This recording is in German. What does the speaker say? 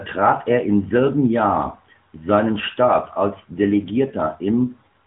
vertrat er im selben Jahr seinen Staat als Delegierter im